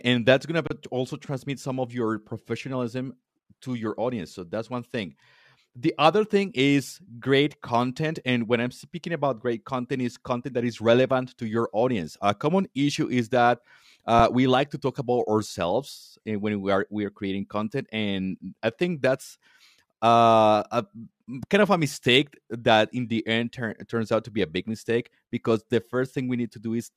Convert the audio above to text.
and that's gonna also transmit some of your professionalism to your audience. So that's one thing. The other thing is great content. And when I'm speaking about great content, is content that is relevant to your audience. A common issue is that uh, we like to talk about ourselves when we are we are creating content, and I think that's uh, a kind of a mistake that in the end ter- turns out to be a big mistake because the first thing we need to do is